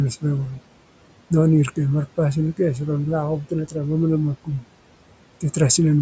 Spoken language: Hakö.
konas be gulu noni rke mar pasin rke solon la hobtona tra mamana makum te tra